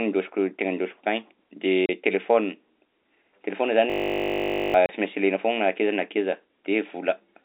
indôsiko tegna indôsiko akagny de telefaonina, telefaonina zany raha sy mainsy ilaina foagna na akaiza na akaiza de vola,